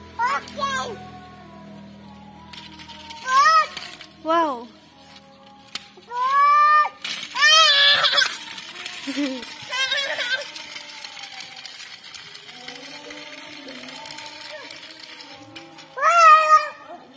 Wow.